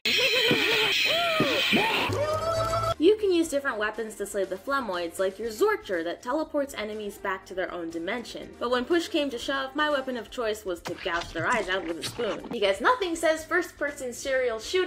You can use different weapons to slay the Flemoids, like your Zorcher that teleports enemies back to their own dimension. But when push came to shove, my weapon of choice was to gouge their eyes out with a spoon. Because nothing says first person cereal shooter